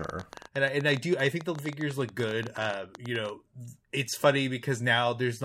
sure. And I, and I do I think the figures look good. Uh, you know, it's funny because now there's